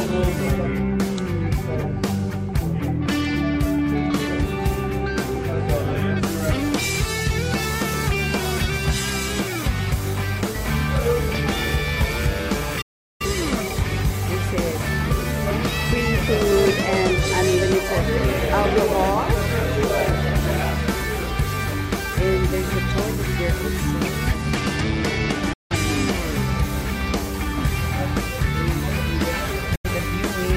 food and unlimited alcohol.